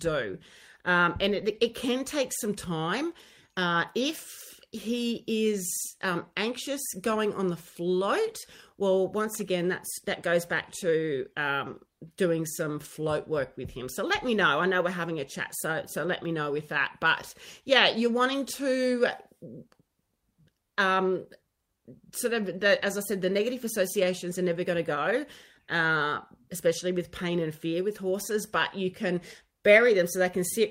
do. Um, and it, it can take some time. Uh, if he is um, anxious going on the float well, once again, that's that goes back to um, doing some float work with him. So let me know. I know we're having a chat, so so let me know with that. But yeah, you're wanting to um, sort of the, as I said, the negative associations are never going to go. Uh, especially with pain and fear with horses, but you can bury them so they can sit